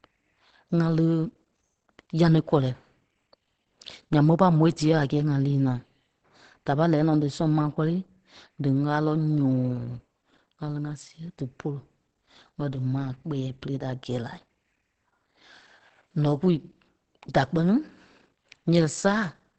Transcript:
ŋá lí Yaneikɔlɛ. Ǹyaŋ ḿve pâi môi dîa a gɛ́ɛ ŋa liî na, da pâi lɛɛi nɔ́ dí sɛŋ maa kɔ́rii dí ŋ́gaa lɔ ǹyɔ̃ɔ. ŋá lí nɔ́ sìi ŋa see dí pôlu ŋ́gɛ dí maa kpɛɛ berei da gɛ̂i lai. Nɔ̂kui da kpɛ́ni nyɛɛ sâa,